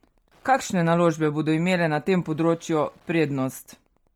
Kakšne naložbe bodo imele na tem področju prednost?